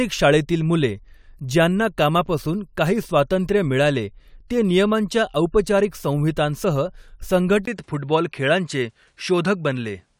शाळेतील मुले, ज्यांना कामापासून काही स्वातंत्र्य मिळाले, ते नियमांच्या औपचारिक संहितांसह संघटित फुटबॉल खेळांचे शोधक बनले.